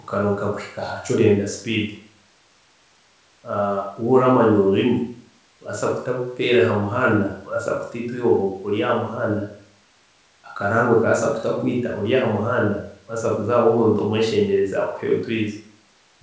okarahuka kuhika ahakyorenda speed, waaba oramanya orurimi, barabaasa kutakuteera hamuhanda, orabaasa kutiitwa iriho ryahamuhanda, akarangwe karabaasa kutakwiita ori ahamuhanda habwokuba orabaasa kuza owomuntu omweshengyereze akuhe otwiizi